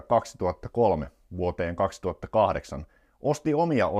2003 vuoteen 2008 osti omia